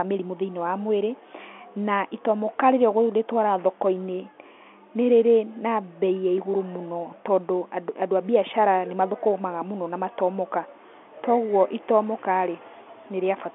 mĩrimũ thĩiniĩ wa mwĩrĩ na itomoka rĩrĩa ũkũrĩtwara thoko-inĩ nĩ rĩrĩ na mbei ya igũrũ mũno tondũ andũ a mbiacara nĩ mathũkũmaga mũno na matomoka. Koguo itomoka rĩ, nĩ rĩa bata